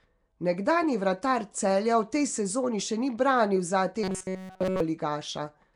Nekdanji vratar Celja v tej sezoni še ni branil za atenskega prvoligaša.